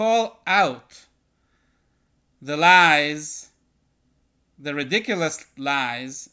call out the lies, the ridiculous lies